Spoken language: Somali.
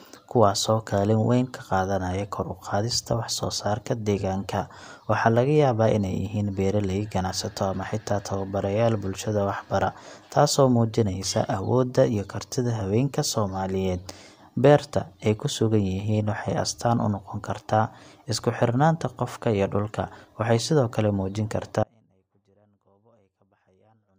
kuwaasoo kaalin weyn ka qaadanaya kor u qaadista wax soo saarka deegaanka. Waxaa laga yaabaa inay yihiin beeraley, ganacsato, ama xitaa tababarayaal bulshada wax bara taas oo muujinaysa awoodda iyo kartida haweenka Soomaaliyeed. Beerta ay ku sugan yihiin waxay astaan u noqon kartaa isku xirnaanta qofka iyo dhulka. Waxay sidoo kale muujin kartaa